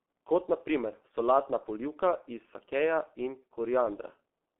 Kot na primer solatna polivka iz sakeja in koriandra.